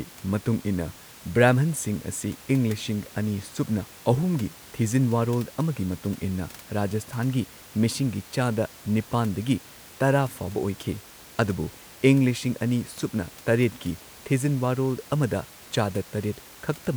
ꯃꯇꯨꯡ ꯏꯟꯅ ꯕ꯭ꯔꯥꯍꯃꯟꯁꯤꯡ ꯑꯁꯤ ꯏꯪ ꯂꯤꯁꯤꯡ ꯑꯅꯤ ꯁꯨꯞꯅ ꯑꯍꯨꯝꯒꯤ ꯊꯤꯖꯤꯟ ꯋꯥꯔꯣꯜ ꯑꯃꯒꯤ ꯃꯇꯨꯡ ꯏꯟꯅ ꯔꯥꯖꯁꯊꯥꯟꯒꯤ ꯃꯤꯁꯤꯡꯒꯤ ꯆꯥꯗ ꯅꯤꯄꯥꯟꯗꯒꯤ ꯇꯔꯥ ꯐꯥꯎꯕ ꯑꯣꯏꯈꯤ, ꯑꯗꯨꯕꯨ ꯏꯪ ꯂꯤꯁꯤꯡ ꯑꯅꯤ ꯁꯨꯞꯅ ꯇꯔꯦꯠꯀꯤ ꯊꯤꯖꯤꯟ ꯋꯥꯔꯣꯜ ꯑꯃꯗ ꯆꯥꯗ ꯇꯔꯦꯠ ꯈꯛꯇꯃꯛ